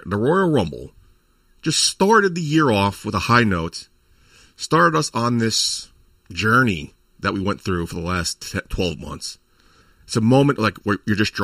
in the Royal Rumble, just started the year off with a high note, started us on this journey that we went through for the last 10, 12 months. It's a moment like where you're just